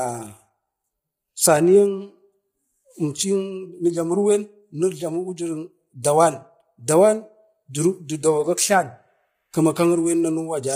a'a saniyan wujirin dawn dawan ji dawagak iktlam ka irwen nanuwa